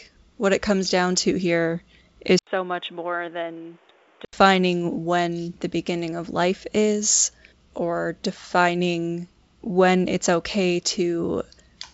what it comes down to here is so much more than defining when the beginning of life is or defining when it's okay to